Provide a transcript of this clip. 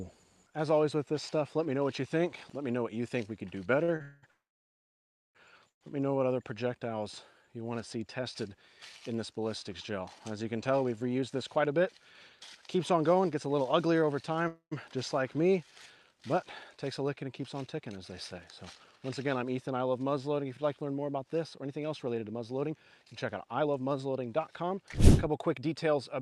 As always with this stuff, let me know what you think. Let me know what you think we could do better. Let me know what other projectiles you want to see tested in this ballistics gel. As you can tell, we've reused this quite a bit. Keeps on going, gets a little uglier over time, just like me. But it takes a licking and keeps on ticking, as they say. So once again, I'm Ethan. I love muzzleloading. If you'd like to learn more about this or anything else related to muzzleloading, you can check out ilovemuzzleloading.com. A couple quick details